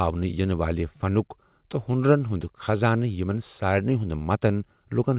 حاونہٕ یِنہٕ والہِ فنٗك تہٕ ہونرن ہٗند خزانہٕ یمن سارِنٕیہ ہٗند متن لٗكن